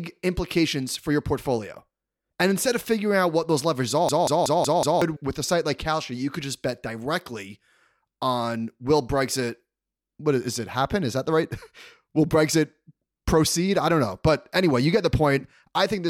implications for your portfolio. And instead of figuring out what those levers are, could, with a site like Kalshi, you could just bet directly on will Brexit what is it happen? Is that the right? Will Brexit proceed? I don't know. But anyway, you get the point. I think